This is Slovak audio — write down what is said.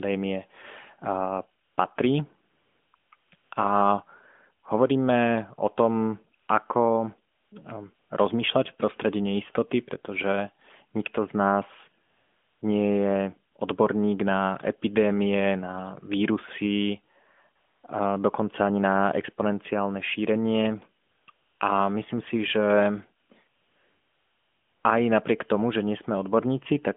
pandémie patrí a hovoríme o tom, ako um, rozmýšľať v prostredí neistoty, pretože nikto z nás nie je odborník na epidémie, na vírusy, dokonca ani na exponenciálne šírenie. A myslím si, že aj napriek tomu, že nie sme odborníci, tak